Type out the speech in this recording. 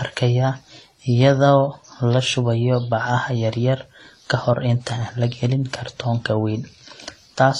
arkayaa iyadoo la shubayo bacaha yar yar ka hor inta aan la galin kartoonka weyn, taas